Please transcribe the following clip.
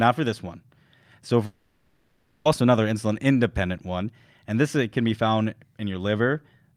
for this one. So also another insulin independent one. And this can be found in your liver,